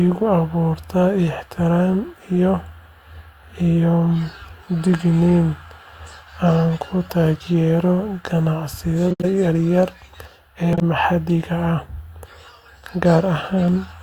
igu abuurtaa ixtiraam iyo dhiirrigelin aan ku taageero ganacsiyada yaryar ee maxalliga ah, gaar ahaan